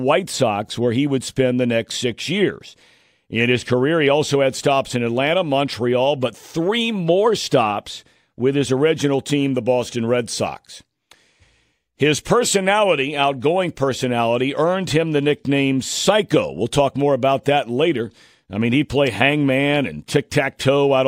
White Sox, where he would spend the next six years. In his career, he also had stops in Atlanta, Montreal, but three more stops with his original team, the Boston Red Sox. His personality, outgoing personality, earned him the nickname Psycho. We'll talk more about that later. I mean, he'd play hangman and tic tac toe out